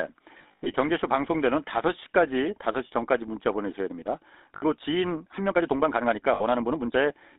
이 경제쇼 방송되는 5시까지, 5시 전까지 문자 보내셔야 됩니다. 그리고 지인 한 명까지 동반 가능하니까 원하는 분은 문자에